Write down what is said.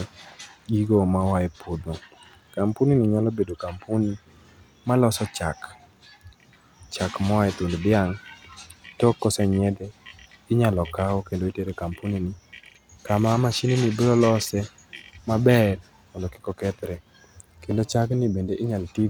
gigo mayae puodho. kampuni ni nyalo bedo kampuni maloso chak. Chak moyae thund dhiang' tok kosenyiedhe inyalo kau kendo itere kampuni kama mashindni brolose maber mondo kikokethre. Kendo chagni bende inyalo